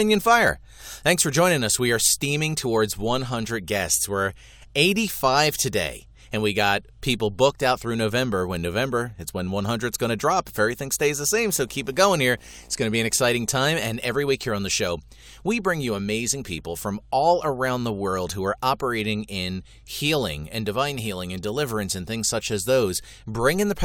Dominion Fire. Thanks for joining us. We are steaming towards 100 guests. We're 85 today and we got people booked out through November. When November, it's when 100 is going to drop if everything stays the same. So keep it going here. It's going to be an exciting time. And every week here on the show, we bring you amazing people from all around the world who are operating in healing and divine healing and deliverance and things such as those. Bring in the